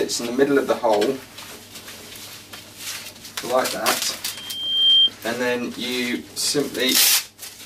sits in the middle of the hole like that and then you simply